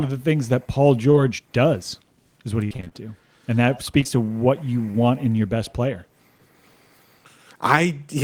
of the things that paul george does is what he can't do and that speaks to what you want in your best player. I